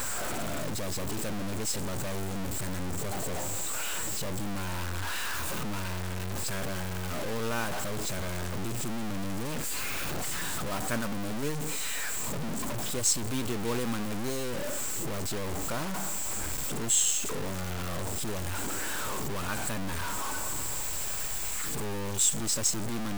ja jadikan manege sebagai makanan pokok, jadi ma cara olah atau ma cara bikini manege wa akana manege kia sibi de bole manege waje oka trus wa o kia wa akana, trus bisa sibi